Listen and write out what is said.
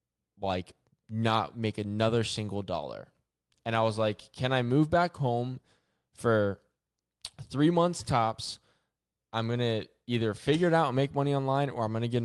like, not make another single dollar. And I was like, can I move back home for three months tops. I'm gonna either figure it out and make money online, or I'm gonna get